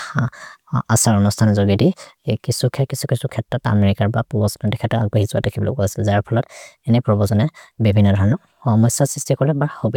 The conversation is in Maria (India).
असर् अनस्तन जोगेदि। ए केसु खेतर् तमेरिकर् ब। प्रबजन देखत अर्पहिज कत किपिल बोलसल् जरफुलर्। Ēने प्रबजन बिभिन देखन। हमस सिस्ते कोल बर् हबिध